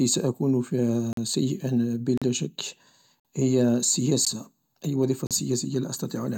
سأكون فيها سيئا بلا شك هي السياسة أي وظيفة سياسية لا أستطيع